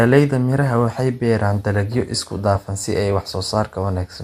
Beeralayda miraha waxay beeraan dalagyo isku-dhafan si ay wax-soosaar wanaagsan